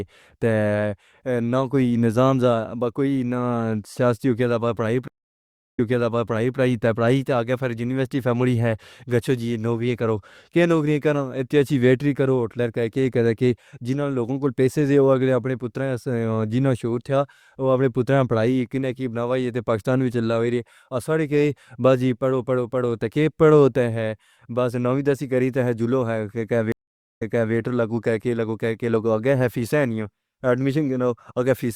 ہے تے نا کوئی نظام سا باکوئی نہ سیاسی ہوکہتا پڑھائی پڑھائی تا پڑھائی تا اگے یونیورسٹی فیملی ہے، گچھو جی نوکری کرو کے نوکری کرو اتے اچھی ویٹری کرو ہوٹلر کہہ کے جن لوگوں کو پیسے تھے وہ اپنے پتوں سے جیوں شوق تھا وہ اپنے پتوں نے پڑھائی بناوائی یہ تے پاکستان میں چلا وی ری ہے اور ساڑے کہتے ہیں بس جی پڑھو پڑھو پڑھو تے کے پڑھو تے ہے بس نویں دسویں کری تے جولو ہے کہ کہہ ویٹر لگو کہہ کے لگو کہہ کے لگو آگے فیساں